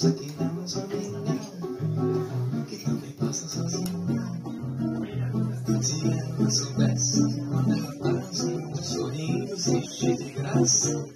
que aqui na Amazônia Que também passa sozinha Se ela soubesse que quando ela passa O mundo sorrindo se enche de graça